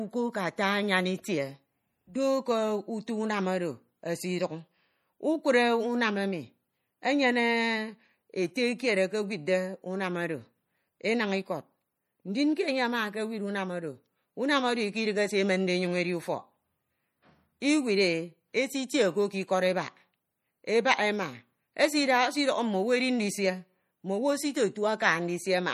ko ke ata ayan itie do ke uto unam oro esidum ukud unam emi enyene ete kied ekewidde unam oro enan ikọd, ndin ke enye ama ekewied unam oro unam oro ikidighe se emeode enyoñ edi ufọk. Iwid e esitie ke ke ikọd ebak, ebak ema esidoho mme ewu edi ndisie, mme esitetu ata ndisie mbak